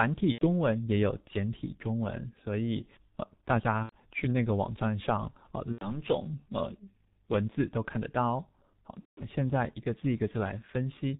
体中文，也有简体中文，所以呃，大家去那个网站上啊，种呃文字都看得到。好，们现在一个字一个字来分析，